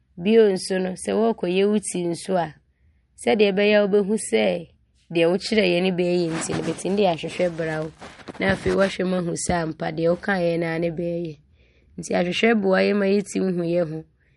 Bio so no, sɛ wɔɔkɔyɛ wo ti so a, sɛdeɛ ɛbɛyɛ a wobɛhu sɛ deɛ wokyerɛeɛ ne bɛɛyɛ nti bɛtim de ahwehwɛ bra wo na afei woahwɛ mu ahu sɛ ampa deɛ wokaeɛ no ara ne bɛɛyɛ nti ahwehwɛ boa yɛ ma yɛtim hu yɛ ho